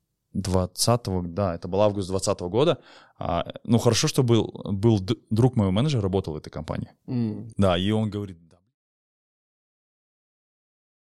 20-го, да, это был август 20 -го года. А, ну, хорошо, что был, был друг моего менеджера, работал в этой компании. Mm. Да, и он говорит, да, блин, уже поздно, короче, мы типа в феврале, в этом,